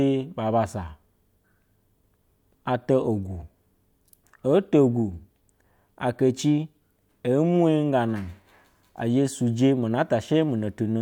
ba bassa ata ogu, oto gu akaci emen nfaha exhe suyi ma ata shi muna tu no